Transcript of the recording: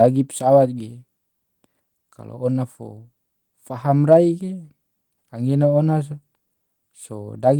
dagi pesawat ge, kalo ona fo faham rai ge anggena ena so dagi